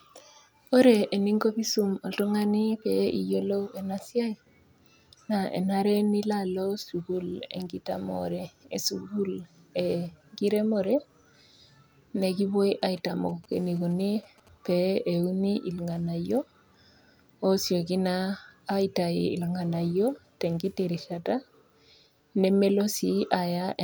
Ore eninko piisum oltung'ani pee iyiolou ena siai naa enare nilo alo sukuul enkitamore esukuul eh enkiremore nekipuoi aitamok eneikuni pee euni ilnga'anayio osioki naa aitai ilng'anayio tenkiti rishata nemelo sii aya